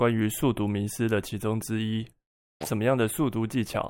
关于速读迷师的其中之一。什么样的速读技巧。